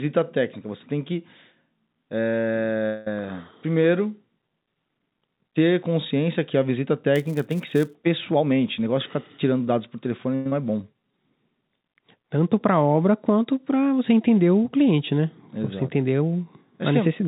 visita técnica, você tem que, é, primeiro, ter consciência que a visita técnica tem que ser pessoalmente. O negócio de ficar tirando dados por telefone é bom. Tanto para a obra quanto para você entender o cliente, né? Exato. Você entender o, a é- necessidade.